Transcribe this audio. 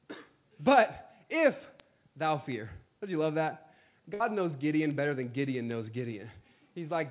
10. But if thou fear, don't you love that? God knows Gideon better than Gideon knows Gideon. He's like, the battle's